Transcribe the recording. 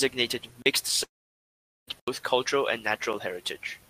designated "mixed sites," both cultural and natural heritage.